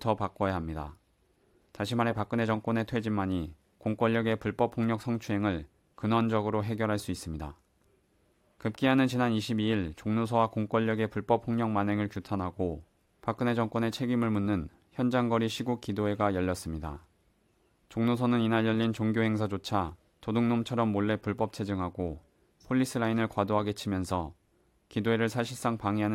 바꿔야 합니다. 다시 말해 박근혜 정권의 퇴진만이 공권력의 불법 폭력 성추행을 근원적으로 해결할 수 있습니다. 급기야는 지난 22일 종로서와 공권력의 불법 폭력 만행을 규탄하고 박근혜 정권의 책임을 묻는 현장거리 시국 기도회가 열렸습니다. 종로선은 이날 열린 종교 행사조차 도둑놈처럼 몰래 불법 체증하고 폴리스 라인을 과도하게 치면서 기도회를 사실상 방해하는